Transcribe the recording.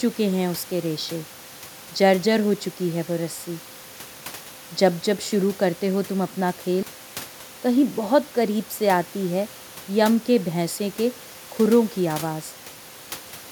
चुके हैं उसके रेशे जर्जर हो चुकी है वो रस्सी जब जब शुरू करते हो तुम अपना खेल कहीं बहुत करीब से आती है यम के भैंसे के खुरों की आवाज़